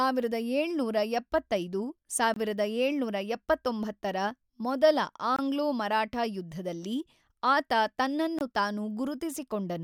೧೭೭೫-೧೭೭೯ರ ಮೊದಲ ಆಂಗ್ಲೋ-ಮರಾಠಾ ಯುದ್ಧದಲ್ಲಿ ಆತ ತನ್ನನ್ನು ತಾನು ಗುರುತಿಸಿಕೊಂಡನು.